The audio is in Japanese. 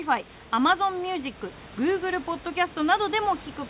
Amazon Music、Google Podcast などでも聞く